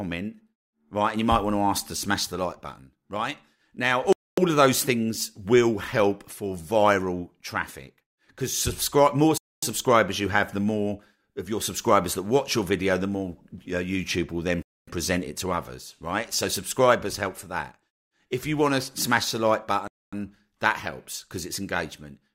comment, right? And you might want to ask to smash the like button, right? Now, all of those things will help for viral traffic because subscribe more subscribers you have, the more of your subscribers that watch your video, the more uh, YouTube will then present it to others, right? So subscribers help for that. If you want to smash the like button, that helps because it's engagement